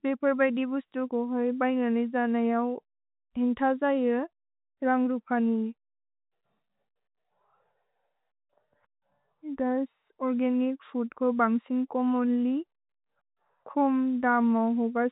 Vapour बै देबुस्तु को है बनने ज न यव् हेन्थ ज ये रन्ग् रुप नि। दस् ओर्गनिच् फूद् को फन्ग्सिन्ग् को मोलि खुम् दमो होगसन